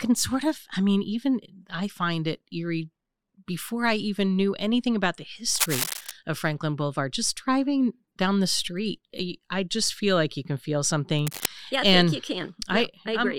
can sort of, I mean, even I find it eerie. Before I even knew anything about the history of Franklin Boulevard, just driving down the street. I just feel like you can feel something. Yeah, I and think you can. I, I agree.